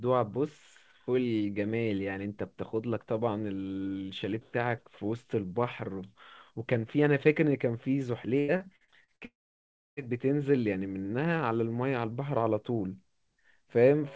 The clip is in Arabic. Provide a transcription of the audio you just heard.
بص فل جمال يعني انت بتاخد لك طبعا الشاليه بتاعك في وسط البحر وكان في انا فاكر ان كان في زحليقه بتنزل يعني منها على الميه على البحر على طول فاهم